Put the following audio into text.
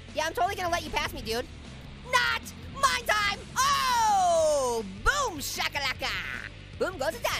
Yeah, I'm totally gonna let you pass me, dude. Not my time. Oh, boom shakalaka. Boom goes the